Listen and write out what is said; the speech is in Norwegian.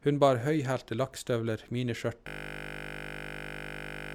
Hun bar høyhælte lakkstøvler, miniskjørt,